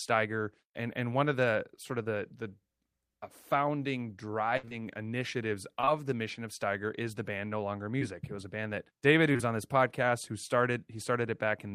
Steiger, and and one of the sort of the the founding driving initiatives of the mission of Steiger is the band No Longer Music. It was a band that David, who's on this podcast, who started he started it back in,